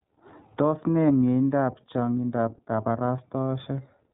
Toos ne myendab chang�intaab kabarastaoshek?